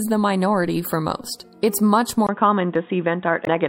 the minority for most. It's much more common to see Vent art negative